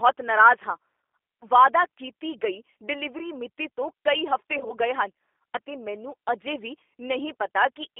ਬਹੁਤ ਨਾਰਾਜ਼ ਹਾਂ। ਵਾਅਦਾ ਕੀਤੀ ਗਈ ਡਿਲੀਵਰੀ ਮਿਤੀ ਤੋਂ ਕਈ ਹਫ਼ਤੇ ਹੋ ਗਏ ਹਨ, ਅਤੇ ਮੈਨੂੰ ਅਜੇ ਵੀ ਨਹੀਂ ਪਤਾ ਕੀ